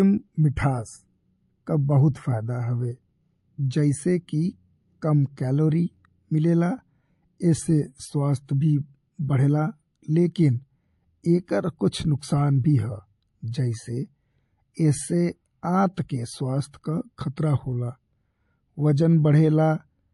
मिठास का बहुत फायदा हवे जैसे कि कम कैलोरी मिले ला। एसे स्वास्थ्य भी बढ़ेला, लेकिन एकर कुछ नुकसान भी हा जैसे ई से आंत के स्वास्थ्य का खतरा होला, वजन बढ़ेला,